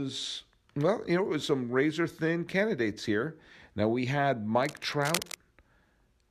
well, you know, it was some razor thin candidates here. Now we had Mike Trout,